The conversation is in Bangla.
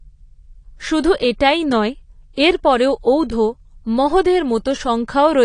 শুধু এটাই নয়, এরপরেও ঔধ, মহোধের মত সংখ্যাও